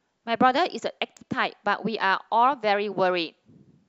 my brother is the active type but we are all very worried